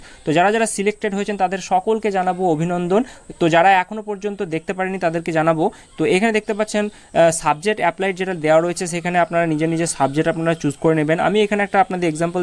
তো যারা যারা সিলেক্টেড হয়েছেন তাদের সকলকে জানাবো অভিনন্দন তো যারা এখনও পর্যন্ত দেখতে পারেনি তাদেরকে জানাবো তো এখানে দেখতে পাচ্ছেন সাবজেক্ট অ্যাপ্লাইড যেটা দেওয়া রয়েছে সেখানে আপনারা নিজের নিজের সাবজেক্ট আপনারা চুজ করে নেবেন আমি এখানে একটা আপনাদের এক্সাম্পল